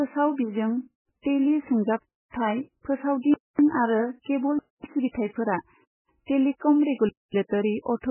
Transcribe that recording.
फोसाव बिजों, टेलि सुंजाबथाय, फोसावदिं आरो केबल सिबिथायफोरा टेलिकम रेगुलेतरि